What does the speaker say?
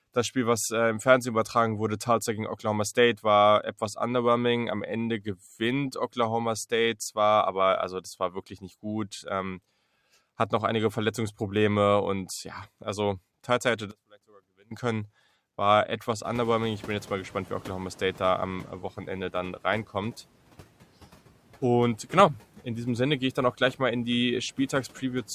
Das Spiel, was äh, im Fernsehen übertragen wurde, Tulsa gegen Oklahoma State, war etwas underwhelming. Am Ende gewinnt Oklahoma State zwar, aber also das war wirklich nicht gut. Ähm, hat noch einige Verletzungsprobleme und ja, also Tulsa hätte das vielleicht sogar gewinnen können. War etwas underwhelming. Ich bin jetzt mal gespannt, wie Oklahoma State da am Wochenende dann reinkommt. Und genau, in diesem Sinne gehe ich dann auch gleich mal in die Spieltagspreview zur